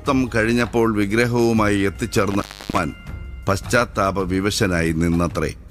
കഴിഞ്ഞപ്പോൾ വിഗ്രഹവുമായി എത്തിച്ചേർന്ന പശ്ചാത്താപ വിവശനായി നിന്നത്രേ